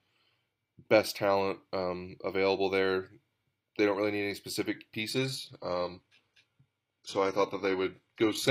best talent um, available there they don't really need any specific pieces. Um, so I thought that they would go